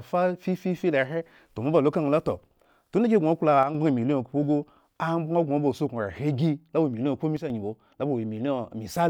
lafafifila ehre toh moba luka ŋwola toh tunda yake gŋo klo amgbaŋo emiiyon okhpo gu, amgbaŋ gŋo ba suknu ohregi lo a wo emiliyon okhpo misali